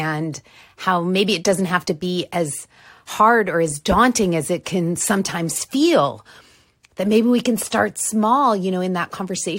and how maybe it doesn't have to be as hard or as daunting as it can sometimes feel. That maybe we can start small. You know, in that conversation,